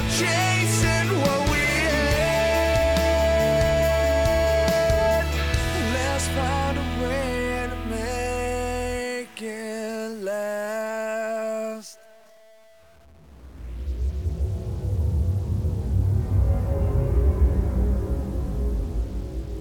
love.